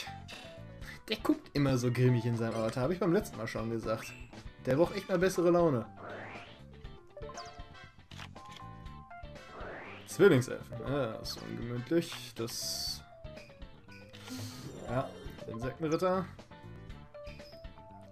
Der guckt immer so grimmig in sein Ort, habe ich beim letzten Mal schon gesagt. Der braucht echt mal bessere Laune. Zwillingselfen. Ja, das ist ungemütlich. Das... Ja, Insektenritter.